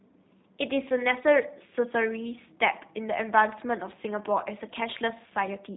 it is a step in the advancement of Singapore as a cashless society